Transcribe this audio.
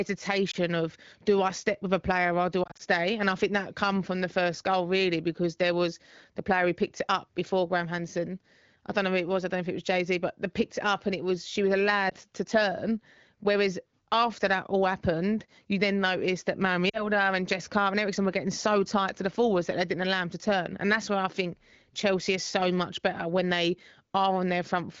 hesitation of do I step with a player or do I stay? And I think that come from the first goal really because there was the player who picked it up before Graham Hansen. I don't know who it was. I don't know if it was Geyse, but they picked it up and it was she was allowed to turn. Whereas after that all happened, you then noticed that Maren Mjelde and Jess Carr and Eriksson were getting so tight to the forwards that they didn't allow them to turn. And that's where I think Chelsea is so much better when they are on their front